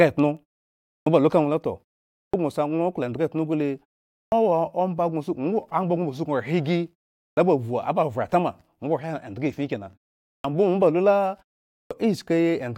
etno, ba luka ŋwo toh ogŋsiamgban la ŋwo klo endhga etno gule owo omba gŋo suknu, amgban gŋo ba suknu ohre gi lo ba vhu aba suknu vhre atama ŋwo ba ohre endhga efin kena, ambo mobalula toh iski endhga